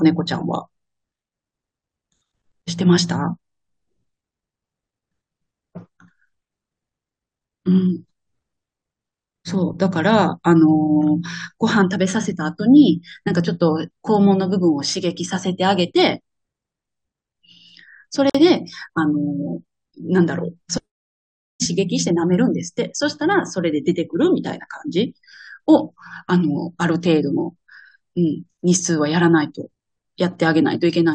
猫ちゃんは。してましたうん。そう。だから、あのーご飯食べさせた後に、なんかちょっと肛門の部分を刺激させてあげて、それで、あのーなんだろう、刺激して舐めるんですって。そしたら、それで出てくるみたいな感じを、あのーある程度の、うん、日数はやらないと、やってあげないといけな